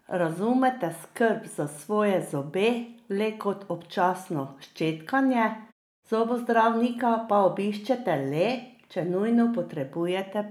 Razumete skrb za svoje zobe le kot občasno ščetkanje, zobozdravnika pa obiščete le, če nujno potrebujete